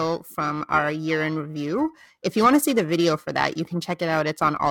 from our year in review. If you want to see the video for that, you can check it out. It's on all